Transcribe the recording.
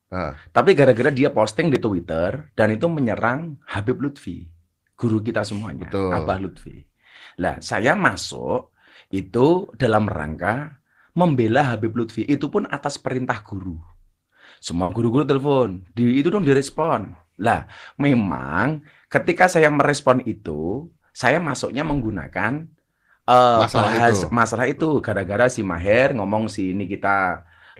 Ah. Tapi gara-gara dia posting di Twitter dan itu menyerang Habib Lutfi, guru kita semuanya, Betul. Abah Lutfi. Lah, saya masuk itu dalam rangka membela Habib Lutfi. Itu pun atas perintah guru. Semua guru-guru telepon, di itu dong direspon. Lah, memang ketika saya merespon itu, saya masuknya menggunakan Eh, masalah bahas itu. masalah itu gara-gara si Maher ngomong si kita